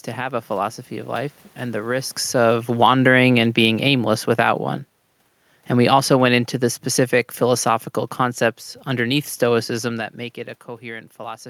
to have a philosophy of life and the risks of wandering and being aimless without one. And we also went into the specific philosophical concepts underneath Stoicism that make it a coherent philosophy